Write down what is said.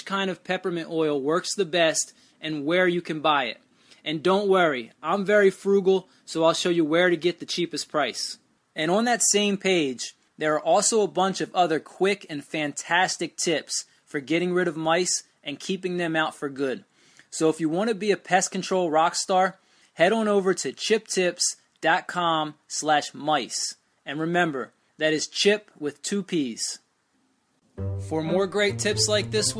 kind of peppermint oil works the best and where you can buy it. And don't worry, I'm very frugal, so I'll show you where to get the cheapest price. And on that same page, there are also a bunch of other quick and fantastic tips for getting rid of mice and keeping them out for good. So if you want to be a pest control rock star, head on over to chipptips.com slash mice. And remember, that is chip with two P's. For more great tips like this